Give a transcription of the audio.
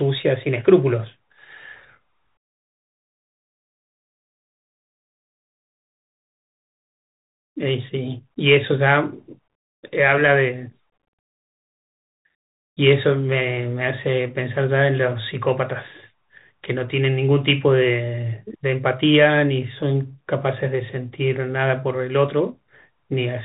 astucia sin escrúpulos. Eh, sí, y eso ya eh, habla de, Y eso me, me hace pensar ya en los psicópatas, que no tienen ningún tipo de, de empatía, ni son capaces de sentir nada por el otro, ni hacer